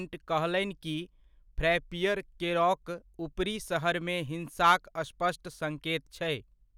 कहलनि कि फ्रैपीयर केरौक ऊपरी शरीरमे हिंसाक स्पष्ट सङ्केत छै।